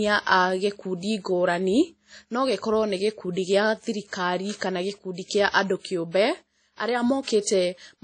a gĩkundi ngũrani, no gĩkorwo nĩ gĩkundi gĩa thirikari kana gĩkundi kĩa andũ kĩũmbe, arĩa mokĩte